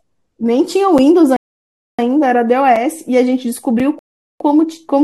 nem tinha Windows ainda, era DOS, e a gente descobriu como, ti- como